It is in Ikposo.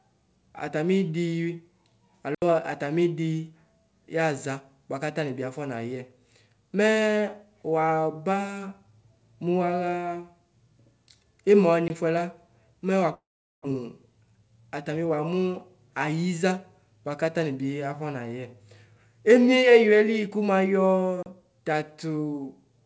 atamɩ ɩdi yaza bʋakatanɩ bi afɔ nayɛ mɛ waba mʋ waha ema wanɩ fuɛla mɛ wakʋtʋ atamɩ wamʋ ayiza bʋakʋ atanɩ biafɔnayɛ emie ɛyuɛbi kʋmayɔ tatʋ